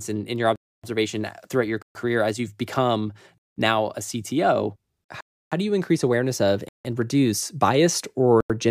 and in your observation throughout your career as you've become now a CTO. How do you increase awareness of and reduce biased or gender